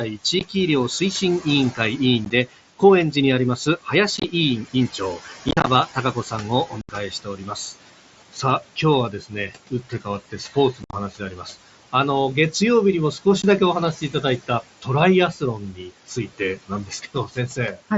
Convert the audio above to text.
会地域医療推進委員会委員で高円寺にあります林委員委員長稲葉貴子さんをお迎えしておりますさあ今日はですね打って変わってスポーツの話でありますあの月曜日にも少しだけお話しいただいたトライアスロンについてなんですけど先生、は